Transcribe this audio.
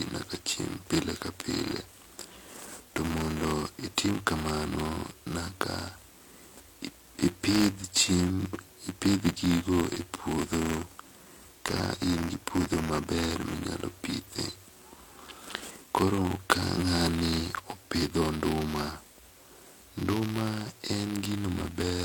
nyaka chiem pile ka pile to mondo otim kamano nyaka ipidh chiemo ipidh gigo e puodho ka in gi puodho ma ber ma inyalo pidhe. Koro ka ngani opidho nduma , nduma ne gino ma ber